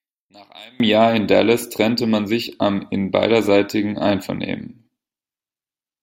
Nach einem Jahr in Dallas trennte man sich am in beiderseitigen Einvernehmen.